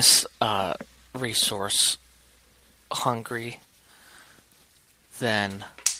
less uh, resource hungry than